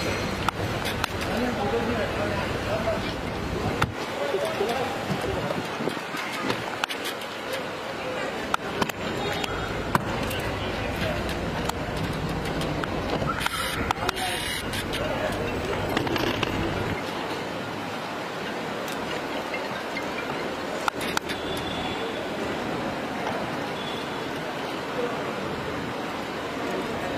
ma'am photo भी रखा है